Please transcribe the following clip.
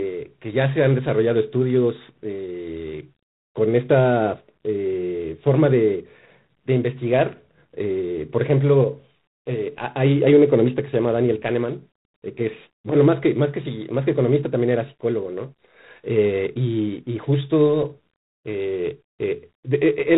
que, que ya se han desarrollado estudios eh, con esta eh, forma de investigar. Eh, por ejemplo, eh, ha- hay, hay un economista que se llama Daniel Kahneman, eh, que es, bueno, más que, más que, psiqui- más que economista también era psicólogo, ¿no? Eh, y, y justo eh, eh, de- e-